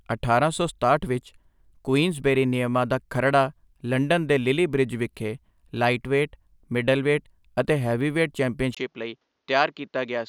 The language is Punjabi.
ਅਠਾਰਾਂ ਸੀਂ ਸਤਾਹਠ ਵਿੱਚ, ਕੁਈਨਜ਼ਬੇਰੀ ਨਿਯਮਾਂ ਦਾ ਖਰੜਾ ਲੰਡਨ ਦੇ ਲਿਲੀ ਬ੍ਰਿਜ ਵਿਖੇ ਲਾਈਟਵੇਟ, ਮਿਡਲਵੇਟ ਅਤੇ ਹੈਵੀਵੇਟ ਚੈਂਪੀਅਨਸ਼ਿਪ ਲਈ ਤਿਆਰ ਕੀਤਾ ਗਿਆ